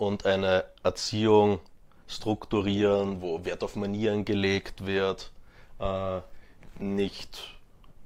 und eine Erziehung strukturieren, wo Wert auf Manieren gelegt wird, äh, nicht,